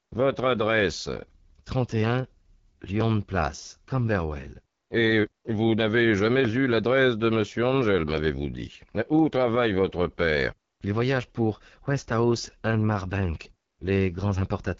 Votre adresse. 31 Lyon Place, Camberwell. Et vous n'avez jamais eu l'adresse de M. Angel, m'avez-vous dit. Où travaille votre père Il voyage pour Westhouse and Marbank, les grands importateurs